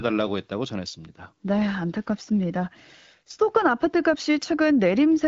전해달라고 했다고 전했습니다. 네, 안타깝습니다. 수도권 아파트 값이 최근 내림세로